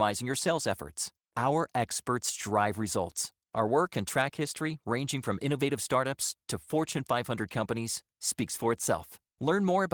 your sales efforts. Our experts drive results. Our work and track history, ranging from innovative startups to Fortune 500 companies, speaks for itself. Learn more